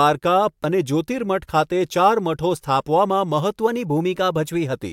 દ્વારકા, અને જ્યોતિર્મઠ ખાતે ચાર મઠો સ્થાપવામાં મહત્ત્વની ભૂમિકા ભજવી હતી.